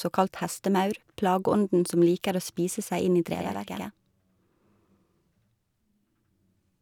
også kalt hestemaur , plageånden som liker å spise seg inn i treverket?